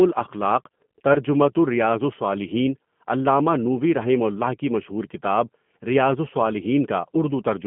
الاخلاق ترجمة رياض الصالحين علامہ نووی رحمہ اللہ کی مشہور کتاب ریاض الصالحین کا اردو